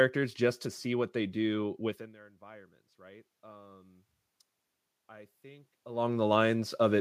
characters just to see what they do within their environments, right? Um, I think along the lines of